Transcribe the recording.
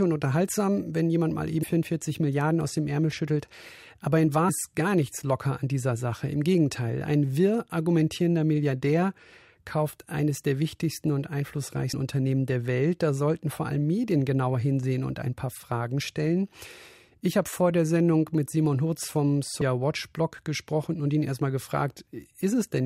und unterhaltsam, wenn jemand mal eben 44 Milliarden aus dem Ärmel schüttelt. Aber in Wahrheit ist gar nichts locker an dieser Sache. Im Gegenteil, ein wirr argumentierender Milliardär kauft eines der wichtigsten und einflussreichsten Medienunternehmen der Welt. Da sollten vor allem Medien genauer hinsehen und ein paar Fragen stellen. Ich habe vor der Sendung mit Simon Hurz vom Social Media Watch Blog gesprochen und ihn erstmal gefragt, ist es denn